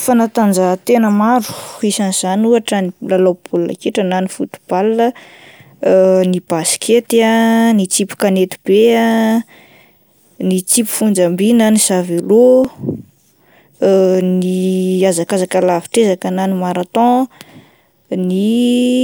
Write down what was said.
Fanatanjahatena maro isan'izany ohatra ny lalao baolina kitra na ny football, ny basikety ah ,ny tsipy kanety be ah, ny tsipy fonjam-by na ny javelot, ny hazakazaka lavitr'ezaka na ny marathon, ny